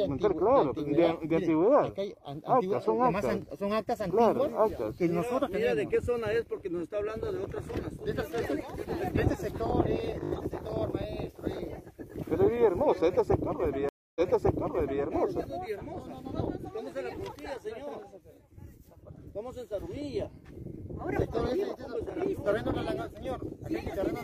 claro, de, antigüedad. son, actas. antiguas que nosotros tenemos. de qué zona es, porque nos está hablando de otras zonas. De este, sector, eh, de este sector, maestro. Pero es Villahermosa, este sector de Villahermosa. No, no, no, no, no, no, no, no,